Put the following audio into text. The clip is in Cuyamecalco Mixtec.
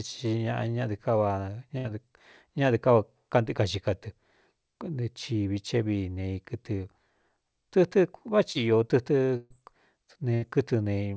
xixi ñaꞌa ñd kávañadɨ ká va kántɨka xika tɨ ɨ chivi ché vi ne kɨtɨ tɨtɨ vá ti tɨtɨ́ ne kɨtɨ